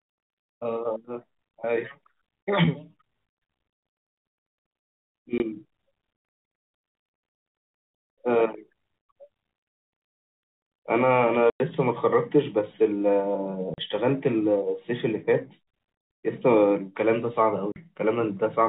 آه. هاي. مم. آه. انا انا لسه ما اتخرجتش بس ال- آه، اشتغلت الصيف اللي فات لسه الكلام ده صعب قوي الكلام ده صعب